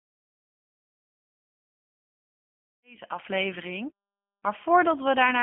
Dat verhaal dat gaat hij helemaal met je delen in deze aflevering. Maar voordat we daarnaar